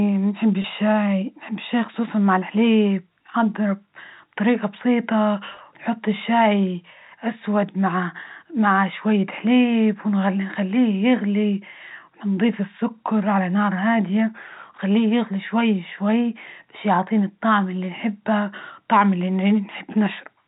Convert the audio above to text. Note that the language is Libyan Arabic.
نحب الشاي- نحب الشاى خصوصا مع الحليب، نحضره بطريقة بسيطة ونحط الشاي أسود مع -مع شوية حليب ونخلي نخليه يغلي، ونضيف السكر على نار هادية وخليه يغلي شوي- شوي بش يعطيني الطعم إللي نحبا، الطعم إللي نحب نشربه.